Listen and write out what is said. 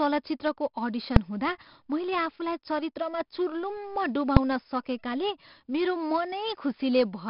चलचित्रको अडिसन हुँदा मैले आफूलाई चरित्रमा चुर्लुम्म डुबाउँन सकेकाले मेरो मनै खुसीले